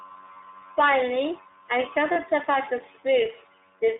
Finally, Ad Council Japan distributes the